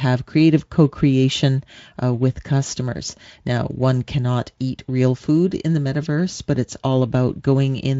have creative co creation uh, with customers. Now, one cannot eat real food in the metaverse, but it's all about going in